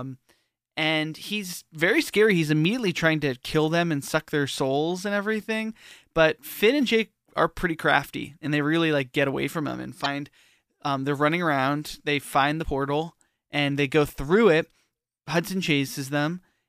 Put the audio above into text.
and he's very scary. He's immediately trying to kill them and suck their souls and everything. But Finn and Jake are pretty crafty and they really like get away from him and find um, they're running around. They find portal and they go through it Hudson chases them,